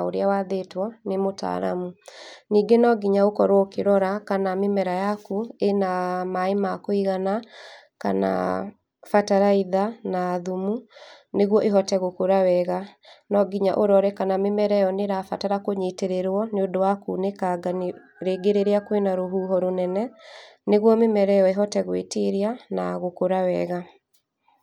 ũrĩa wathĩtwo nĩ mũtaramũ. Ningĩ nonginya ũkorwo ũkĩrora kana mĩmera yakũ ĩna maĩ ma kũigana kana ferterlizer na thũmũ, nĩgũo ĩhote gũkũra wega. Nongina ũrore kana mĩmera nĩĩrabatara kũnyitĩrĩrũo nĩũndũ wa kũũnĩkanga nĩũ, rĩngĩ rĩrĩa kwĩna rĩhũho rũnene, nĩgũo mĩmera ĩyo ĩhote gwĩtiria na gũkũra wega